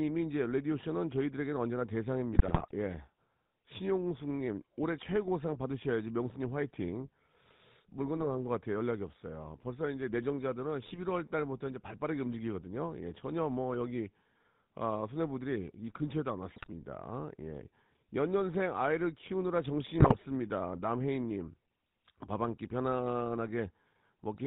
이제 레디오 쇼는 저희들에게는 언제나 대상입니다. 예, 신용숙님 올해 최고상 받으셔야지 명수님 화이팅. 물건너간 것 같아요. 연락이 없어요. 벌써 이제 내정자들은 11월 달부터 이제 발빠르게 움직이거든요. 예, 전혀 뭐 여기 아, 수뇌부들이 이 근처에도 안 왔습니다. 예. 연년생 아이를 키우느라 정신이 없습니다. 남혜인님, 밥 한 끼 편안하게 먹기